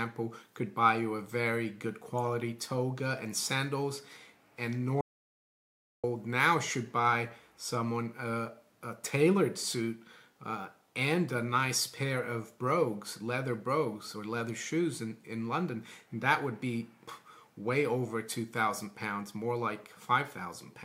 example, could buy you a very good quality toga and sandals. And normally, gold now should buy someone a, a tailored suit uh, and a nice pair of brogues, leather brogues or leather shoes in, in London. And that would be way over 2,000 pounds, more like 5,000